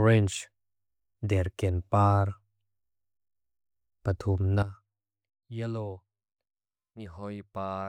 Orange, Derkenpar Patumna, Yellow Nihoypar,